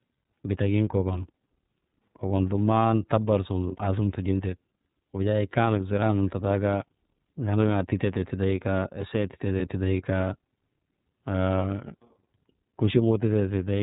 bitagin kokon dumnan, kokon dumman tabar sun aasuŋ tujintee ti. Wujaa ikaanak ziraa nun tata kaa, wanaŋaa tite tee tiday kaa, esee titetee tiday kaa, kuchumuu titetee tiday